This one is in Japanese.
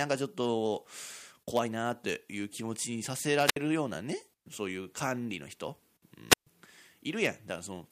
なんかちょっと怖いなっていう気持ちにさせらるようなねそういう管理の人、うん、いるやんだからその